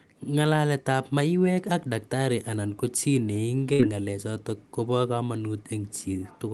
Ng'alaletap maiywek ak daktari anan ko chi ne ingen ng'alechatak kopa kamanut eng' chi tugul.